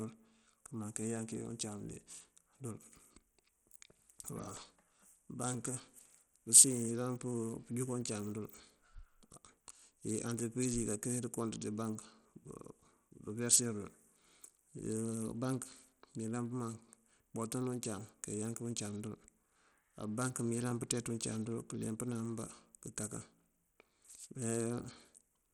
dël këmaŋ keeyanki uncáam dël waw. Bank usí iyëlan pënjúkan uncáam dël, iyí antërëpëriz iyí kankëreyir unkont ţí bank bunk berësir dël. Bank mëyëlan pëmaŋ bawëtaniw keyanki uncáam dël. Á bank mëyëlan pënţeeţ uncáam dël këleempëna ambá kënkakan. Me